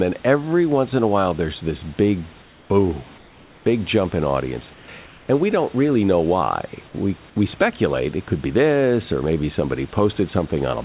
then every once in a while, there's this big boom, big jump in audience. And we don't really know why. We, we speculate it could be this, or maybe somebody posted something on a